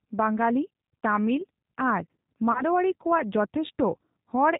ᱵᱟᱣᱜᱟᱞᱤ, ᱛᱟᱢᱤᱞ ᱟᱨ ᱢᱟᱲᱳᱭᱟᱨᱤ ᱠᱚᱣᱟᱜ ᱡᱚᱛᱷᱮᱥᱴ ᱦᱚᱲ